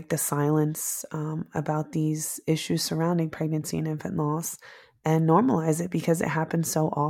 the silence um, about these issues surrounding pregnancy and infant loss and normalize it because it happens so